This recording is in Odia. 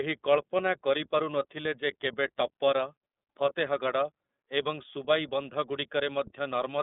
କେହି କଳ୍ପନା କରିପାରୁ ନ ଥିଲେ ଯେ କେବେ ଟପ୍ପର, ଫତେହଗଡ଼ ଏବଂ ସୁବାଇ ବନ୍ଧଗୁଡ଼ିକରେ ମଧ୍ୟ